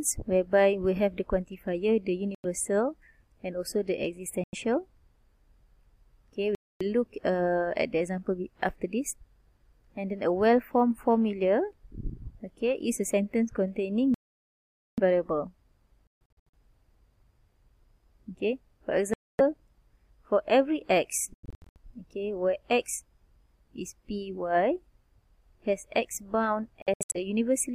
whereby we have the quantifier the universal and also the existential okay we will look uh, at the example after this and then a well-formed formula okay is a sentence containing variable okay for example for every x okay where x is py has x bound as a universally